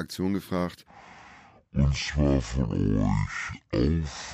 Interaktion gefragt. Und zwar von euch auf